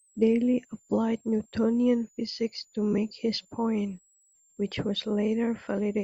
Daly applied Newtonian physics to make his point, which was later validated.